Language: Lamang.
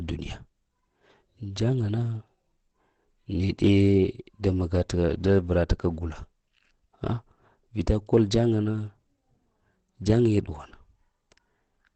duniya. Jaŋa na nede haska duniya. Jaŋa na neɗe da magata ka da vra ta ka gula. A vita kol jaŋa, jaɗe ɗughwana